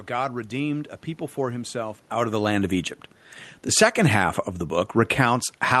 God redeemed a people for himself out of the land of Egypt. The second half of the book recounts how God